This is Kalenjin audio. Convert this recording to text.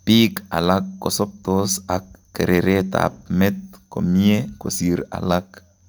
Biik alak kosobtos ak kereret ab met komyee kosir alak